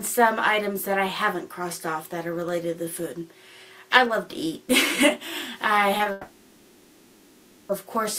some items that I haven't crossed off that are related to food. I love to eat. I have of course,